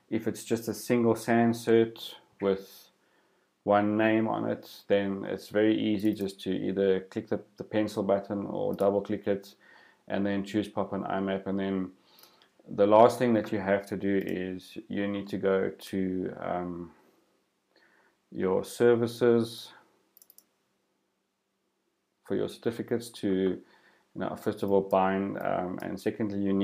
if it's just a single SAN cert with one name on it, then it's very easy just to either click the, the pencil button or double click it and then choose pop an IMAP and then the last thing that you have to do is you need to go to um, your services for your certificates to you know, first of all bind um, and secondly you